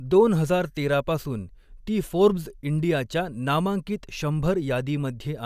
दोन हजार तेरा पासून ती फोर्ब्स इंडियाच्या नामांकित शंभर यादीमध्ये